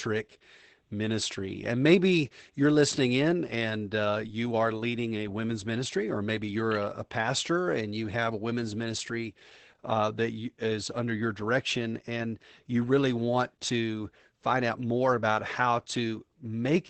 centric ministry. And maybe you're listening in and uh, you are leading a women's ministry, or maybe you're a, a pastor and you have a women's ministry uh, that you, is under your direction, and you really want to find out more about how to make